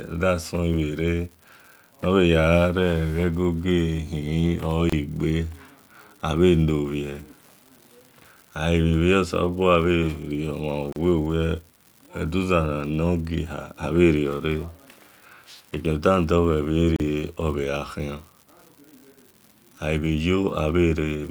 da son ghibhere nor ya re eghe gogi ihini or egogi igbe abhe nobhie agha bhie oselobua bhe riemhan bho wiowie eduzalanor giehar da bhe riore egie dandogho rie abe gha khian abhe re